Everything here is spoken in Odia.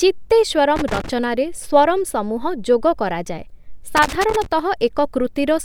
ଚିତ୍ତେଶ୍ୱରମ୍ ରଚନାରେ 'ସ୍ୱରମ୍' ସମୂହ ଯୋଗ କରାଯାଏ । ସାଧାରଣତଃ ଏକ କୃତିର